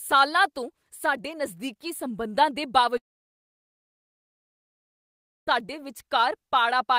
ਸਾਲਾਂ ਤੋਂ ਸਾਡੇ ਨਜ਼ਦੀਕੀ ਸਬੰਧਾਂ ਦੇ ਬਾਵਜੂਦ ਸਾਡੇ ਵਿਚਕਾਰ ਪਾੜਾ ਪਾ